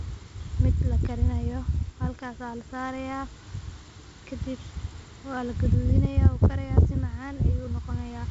cunto dhaqameed si weyn looga qadariyo guud ahaan Soomaaliya, gaar ahaan xilliyada roobka marka dadka